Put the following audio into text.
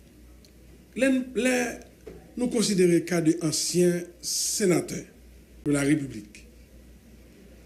les, nous considérons le cas anciens sénateurs de la République.